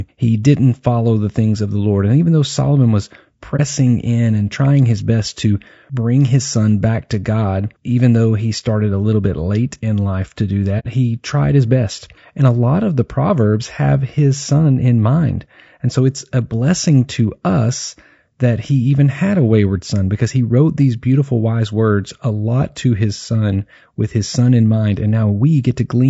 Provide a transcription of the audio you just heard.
He didn't follow the things of the Lord. And even though Solomon was pressing in and trying his best to bring his son back to God, even though he started a little bit late in life to do that, he tried his best. And a lot of the Proverbs have his son in mind. And so it's a blessing to us that he even had a wayward son because he wrote these beautiful, wise words a lot to his son with his son in mind. And now we get to glean